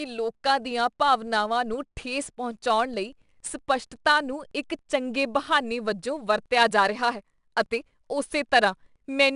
ਲੋਕਾਂ ਦੀਆਂ ਭਾਵਨਾਵਾਂ ਨੂੰ ਠੇਸ ਪਹੁੰਚਾਉਣ ਲਈ ਸਪੱਸ਼ਟਤਾ ਨੂੰ ਇੱਕ ਚੰਗੇ ਬਹਾਨੇ ਵਜੋਂ ਵਰਤਿਆ ਜਾ ਰਿਹਾ ਹੈ ਅਤੇ ਉਸੇ ਤਰ੍ਹਾਂ, ਮੈਨੂੰ